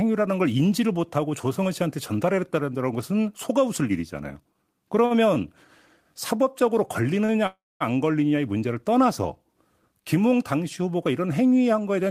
행위라는 걸 인지를 못하고 조성은 씨한테 전달했다는 것은 소가 웃을 일이잖아요. 그러면 사법적으로 걸리느냐 안 걸리느냐의 문제를 떠나서 김웅 당시 후보가 이런 행위한 거에 대한